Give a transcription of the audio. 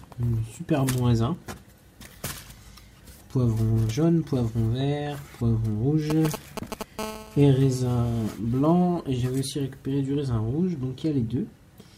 un super bon raisin. Poivron jaune, poivron vert, poivron rouge et raisin blanc. Et j'avais aussi récupéré du raisin rouge, donc il y a les deux.